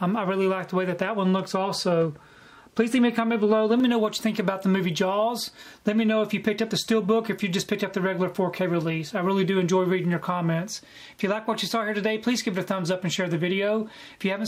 Um, I really like the way that that one looks also. Please leave me a comment below. Let me know what you think about the movie Jaws. Let me know if you picked up the steelbook, if you just picked up the regular 4K release. I really do enjoy reading your comments. If you like what you saw here today, please give it a thumbs up and share the video. If you haven't